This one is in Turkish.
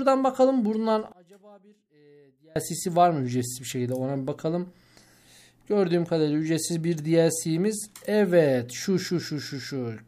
Şuradan bakalım bundan acaba bir e, DLC'si var mı ücretsiz bir şekilde ona bir bakalım. Gördüğüm kadarıyla ücretsiz bir DLC'miz. Evet şu şu şu şu şu.